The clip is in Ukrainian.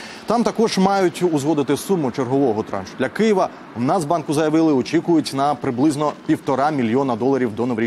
Там також мають узгодити суму чергового траншу для Києва. В Нацбанку заявили, очікують на приблизно півтора мільйона доларів до